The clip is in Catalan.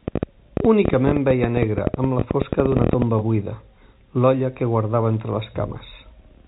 Únicament veia negre, amb la fosca d'una tomba buida, l'olla que guardava entre les cames.